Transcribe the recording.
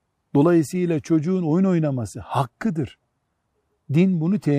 Dolayısıyla çocuğun oyun oynaması hakkıdır. Din bunu